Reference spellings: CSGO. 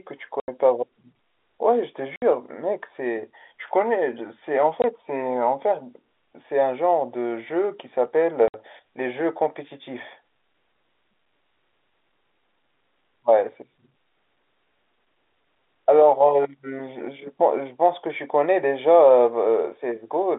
que tu connais pas Ouais, je te jure, mec, c'est, je connais, c'est en fait, c'est en fait, c'est un genre de jeu qui s'appelle euh, les jeux compétitifs. Ouais, c'est ça. Alors, euh, je, je pen- je pense que je connais déjà euh, CSGO, eh